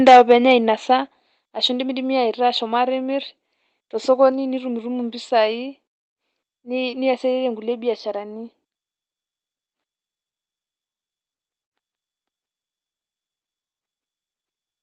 ainosa nindimidimi aitaa atimir tosokoni nitumutumu mpisai niasiesie nkulie biasharani